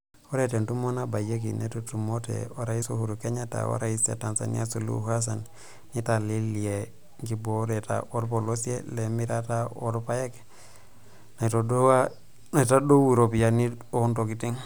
Ore tentumo nabayieki natutumote orais Uhuru Kenyatta werais e Tanzania Suluhu Hassan nitelelia ngibooreta olpolosia le mirata oolpaek naitadouo iropiyiani oontokitin.